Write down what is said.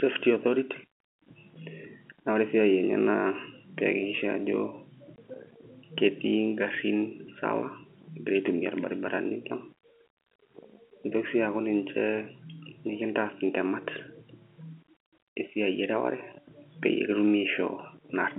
Safety Authority naa ore esiai enye naa pee iakikishia ajo ketii ngarrin sawa egira aitumia irbaribarani lang' nitoki sii aaku ninche nikintaas ntemat esiai ereware peyie kitumi aishoo ina